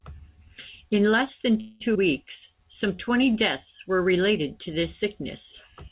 In less than two weeks, some twenty deaths were related to this sickness.